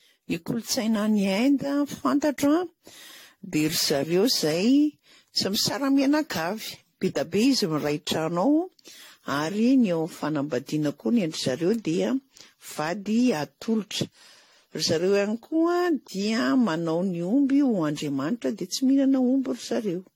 Ny kolontsaina any Inde fantatro a de ry zareo zay tsy misara-mianakavy, be da be izy miray trano ao ary ny eo am'fanambadiana koa ny an-dry zareo dia vady atolotra. Ry zareo ihany koa dia manao ny omby ho andriamanitra de tsy mihinana omby ry zareo.